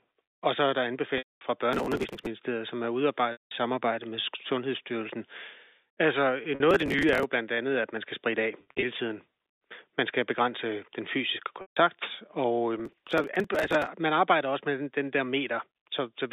og så er der anbefalinger fra Børne- og Undervisningsministeriet, som er udarbejdet samarbejde med Sundhedsstyrelsen. Altså noget af det nye er jo blandt andet, at man skal spritte af hele tiden. Man skal begrænse den fysiske kontakt, og øhm, så altså, man arbejder også med den, den der meter så, så